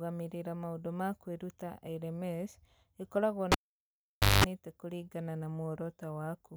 kũrũgamĩrĩra maũndũ ma kwĩruta(LMS) ĩkoragwo matiganĩte kũringana na muoroto waku.